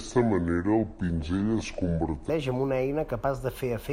manera el pinzell es converteix amb una eina capaç de fer